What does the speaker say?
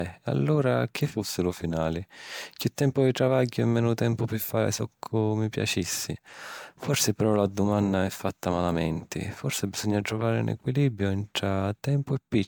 e allura chi fussi lu finali? Chiù tempu di travagghiu e menu tempu pi fari soccu mi piacissi. Forsi però la dumanna è fatta malamenti? Forsi bisogna truvari 'n equilibriu ntra tempu e